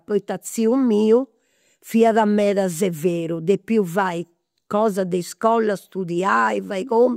poita tziu miu fiat meda severu, depiu fai cosa de iscola, studiai, fai